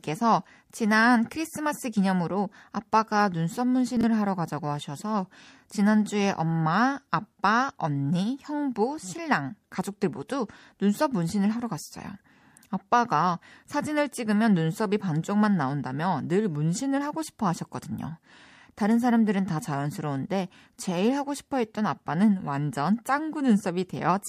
지난 크리스마스 기념으로 아빠가 눈썹 문신을 하러 가자고 하셔서 지난주에 엄마, 아빠, 언니, 형부, 신랑, 가족들 모두 눈썹 문신을 하러 갔어요. 아빠가 사진을 찍으면 눈썹이 반쪽만 나온다며 늘 문신을 하고 싶어 하셨거든요. 다른 사람들은 다 자연스러운데 제일 하고 싶어 했던 아빠는 완전 짱구 눈썹이 되어